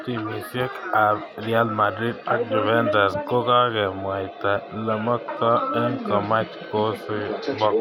Timisiek ab Real Madrid ak Juventus kokakomwaita lemakto eng komach kosi Pogba.